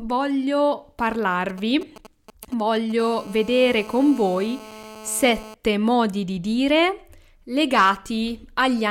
voglio parlarvi, voglio vedere con voi sette modi di dire legati agli